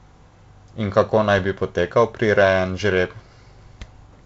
In kako naj bi potekal prirejen žreb?